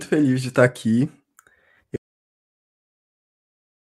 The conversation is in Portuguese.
feliz de estar aqui. Eu